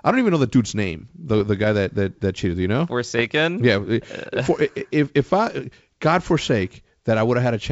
I don't even know the dude's name, the the guy that that that cheated. You know, Forsaken. Yeah, for, if if I God forsake that I would have had a